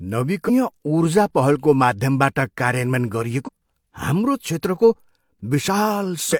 नवीकरणीय ऊर्जा पहलको माध्यमबाट कार्यान्वयन गरिएको हाम्रो क्षेत्रको विशाल